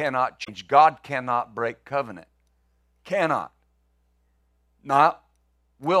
cannot change, God cannot break covenant. Cannot. Not, will